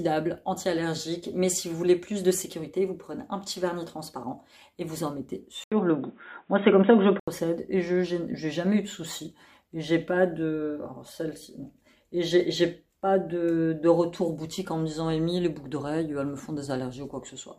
inoxydable, anti-allergique, mais si vous voulez plus de sécurité, vous prenez un petit vernis transparent et vous en mettez sur le bout. Moi, c'est comme ça que je procède et je n'ai jamais eu de soucis. J'ai pas de... Alors, celle-ci, Et j'ai pas de, de, retour boutique en me disant Amy, les boucles d'oreilles, elles me font des allergies ou quoi que ce soit.